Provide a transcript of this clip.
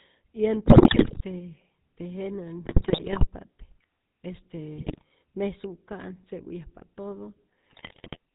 y entonces este ntejenä ntze'yajpa't, este mesu'ka'at ntze'päyajpa't todo